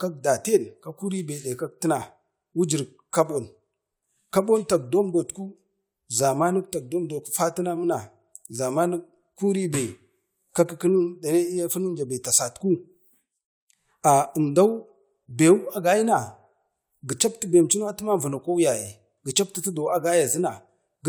kak daten ne kima kak tina, kaɓon takdon zamanue kuribo ka kikinim da tase afununja be tasat ku endau bewu agaima, gi chaptu be chune ati man virakon yaye gi chaptutu duwon agai man virakon yaye gi chaptutu duwon agai ajuna